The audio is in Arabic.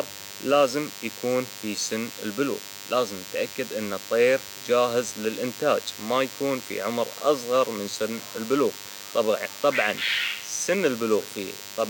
لازم يكون في سن البلوغ لازم نتأكد أن الطير جاهز للإنتاج ما يكون في عمر أصغر من سن البلوغ طبعا طبعا سن البلوغ في